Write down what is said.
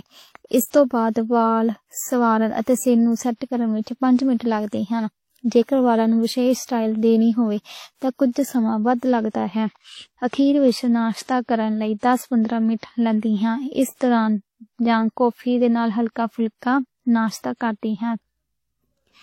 اِس توں بعد وال سوارن اتے شیشہ سیٹ کرن وِچ پنج منٹ لگدے ہن۔ جے کہ بالاں نوں وِشیش سٹائل دینی ہووے تاں وَدھ سمیں لگدا ہے۔ آخر نوں ناشتہ کرن لئی دس پندرہ منٹ لگدے ہن۔ اِس طرح نال فیل کو ہلکا پھلکا ناشتہ کردے ہن۔